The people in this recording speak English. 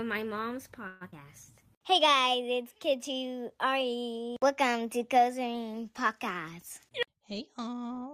my mom's podcast. Hey guys, it's kid two, Ari. Welcome to Cousin Podcast. Hey all.